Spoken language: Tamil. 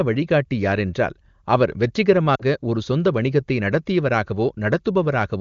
வழிகாட்டி யாரென்றால், அவர் வெற்றிகரமாக ஒரு சொந்த வணிகத்தை நடத்தியவராகவோ நடத்துபராகவோ